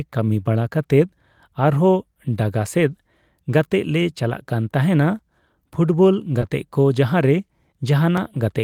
ᱠᱟᱹᱢᱤ ᱵᱟᱲᱟ ᱠᱟᱛᱮᱫ ᱟᱨᱦᱚ ᱰᱟᱸᱜᱟᱥᱮᱫ ᱜᱟᱛᱮᱜᱼᱞᱮ ᱪᱟᱞᱟᱜ ᱠᱟᱱ ᱛᱟᱦᱮᱱᱟ ᱯᱷᱩᱴᱵᱚᱞ ᱜᱟᱛᱮᱜ ᱠᱚ ᱡᱟᱦᱟᱨᱮ ᱡᱟᱦᱟᱱᱟᱜ ᱜᱟᱛᱮᱜ